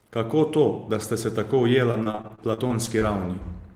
Kako to, da sta se tako ujela na platonski ravni?